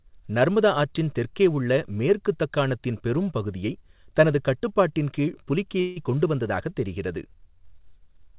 நர்மதா ஆற்றின் தெற்கே உள்ள மேற்கு தக்காணத்தின் பெரும் பகுதியைத் தனது கட்டுப்பாட்டின் கீழ் புலிகேசி கொண்டு வந்ததாகத் தெரிகிறது.